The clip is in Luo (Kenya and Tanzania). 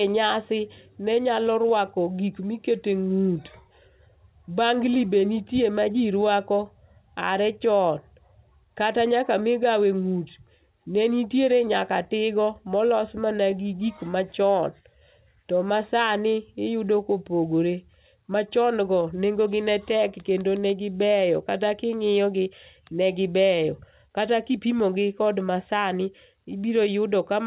e nyasi ne nyalo ruako gik ma iketo e ng'ut, bangli be nitie maji ruako aye chon, kata nyaka migawo e ng'ut nenitiere nyaka tigo molos mana gi gik machon. To masani iyudo kopogore. Machon go nengo gi ne tek kendo ne gibeyo kata king'iyogi, ne gibeyo. Kata kipimogi kod masani ibiro yudo ka